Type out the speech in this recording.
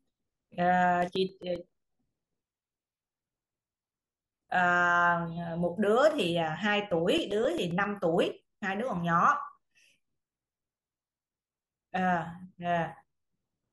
Ờ, chị, ờ, ờ, một đứa thì, à, 2 tuổi, đứa thì 5 tuổi, hai đứa còn nhỏ. Ờ, ờ.